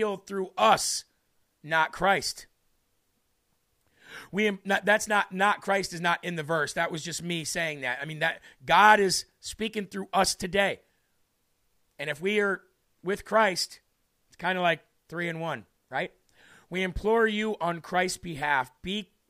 through us, not Christ. We not, that's not not Christ is not in the verse. That was just me saying that. I mean that God is speaking through us today. And if we are with Christ, it's kind of like 3 and 1, right? We implore you on Christ's behalf, be